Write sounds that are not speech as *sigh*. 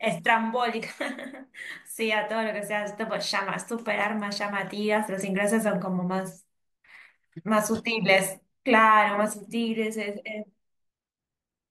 estrambólica. *laughs* Sí, a todo lo que sea, tipo, llamas, super armas llamativas. Los ingleses son como más. Más sutiles, claro, más sutiles. es- es-